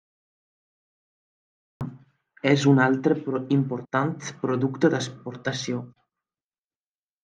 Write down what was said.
és un altre important producte d'exportació.